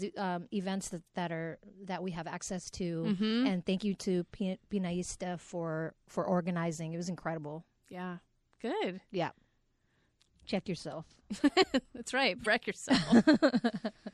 um, events that, that are that we have access to, mm-hmm. and thank you to P- Pinayista for for organizing. It was incredible. Yeah, good. Yeah, check yourself. That's right. wreck yourself. um,